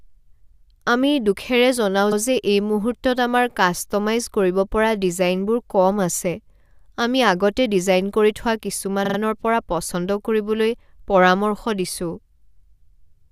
আমি দুখেৰে জনাও যে এই মুহূৰ্তত আমাৰ কাষ্ট'মাইজ কৰিব পৰা ডিজাইনবোৰ কম আছে। আমি আগতে ডিজাইন কৰি থোৱা কিছুমানৰ পৰা পচন্দ কৰিবলৈ পৰামৰ্শ দিছোঁ।